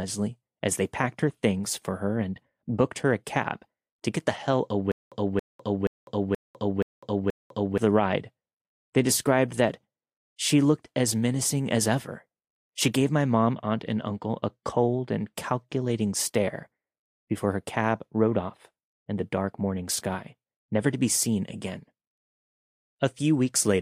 Leslie as they packed her things for her and booked her a cab to get the hell away the ride, they described that she looked as menacing as ever. She gave my mom, aunt, and uncle a cold and calculating stare before her cab rode off in the dark morning sky, never to be seen again. A few weeks